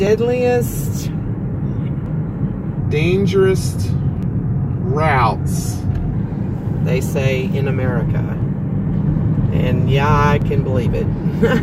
deadliest, dangerous routes, they say, in America. And yeah, I can believe it.